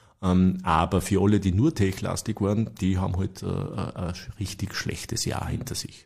Ähm, aber für alle, die nur techlastig waren, die haben halt äh, äh ein richtig schlechtes Jahr hinter sich.